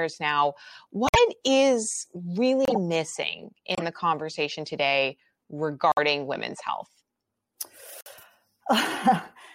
years now. What is really missing in the conversation today regarding women's health? how,